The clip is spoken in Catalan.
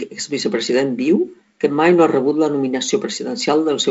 exvicepresident viu que mai no ha rebut la nominació presidencial del seu